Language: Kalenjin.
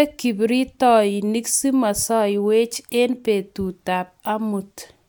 kipritoinik simosiekwach eng betutab amut